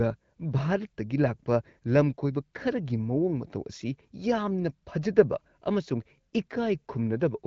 ꯚꯥꯔꯠꯇꯒꯤ ꯂꯥꯛꯄ ꯂꯝꯀꯣꯏꯕ ꯈꯔꯒꯤ ꯃꯑꯣꯡ ꯃꯇꯧ ꯑꯁꯤ ꯌꯥꯝꯅ ꯐꯖꯗꯕ ꯑꯃꯁꯨꯡ ꯏꯀꯥꯏ ꯈꯨꯝꯅꯗꯕ